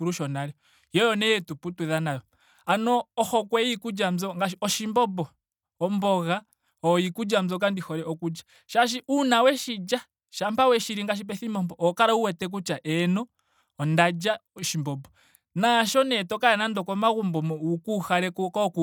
shonale. Yo oyo nee yetu putudha nayo. Ano ohokwe yiikulya mbyo. ngaashi oshimbombo. omboga. oyo iikulya mbyoka ndi hole oku lya. Shaashi uuna weshi lya. shampa weshi li ngaasgi pethimbo mpo. oho kala wu wete kutya eeno onda lya oshimbombo. Naasho nee nando osho to kaya komagumbo wuka uhale kookume